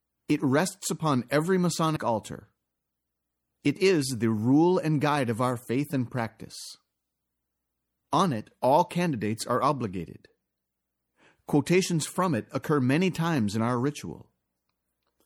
It rests upon every Masonic altar it is the rule and guide of our faith and practice. On it, all candidates are obligated. Quotations from it occur many times in our ritual.